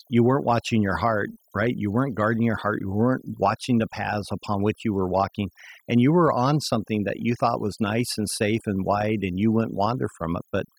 you weren't watching your heart right you weren't guarding your heart you weren't watching the paths upon which you were walking and you were on something that you thought was nice and safe and wide and you wouldn't wander from it but